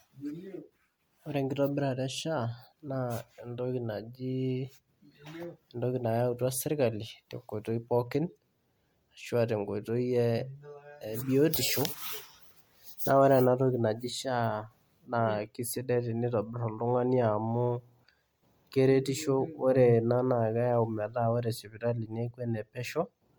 Ore enkitobirata eSHA naa entoki nayautua sirkali tenkoitoi pookin ashu tenkoitoi ebiotisho ,naa ore enatoki naji SHA naa keisidai tenitobiri oltungani amu keretisho ore ena naa keyau sipitali metaa enepesho,